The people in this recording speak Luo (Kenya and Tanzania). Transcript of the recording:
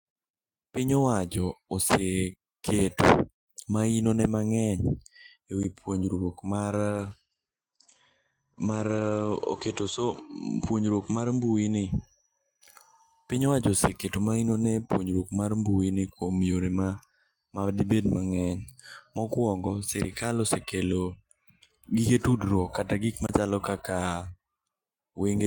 Piny owacho oseketo mahinone mang'eny e wi puonjruok mar mbuini kuom yore madibed mang'eny. Mokwongo sirikal osekelo gige tudruok kata gik machalo kaka wenge